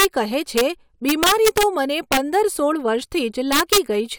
કહે છે, બિમારી તો મને પંદર સોળ વર્ષથી જ લાગી ગઈ